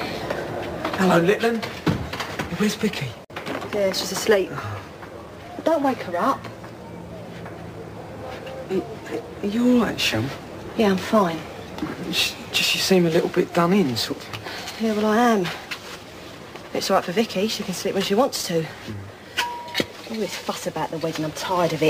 Hello, Litland. Where's Vicky? Yeah, she's asleep. Don't wake her up. Are you all right, Shell? Yeah, I'm fine. just you seem a little bit done in, sort of. Yeah, well, I am. It's all right for Vicky. She can sleep when she wants to. Mm. All this fuss about the wedding, I'm tired of